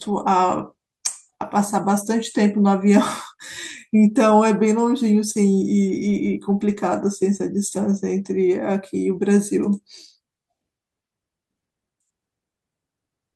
a, a passar bastante tempo no avião. Então é bem longinho, sim, e, e- e complicado assim, essa distância entre aqui e o Brasil.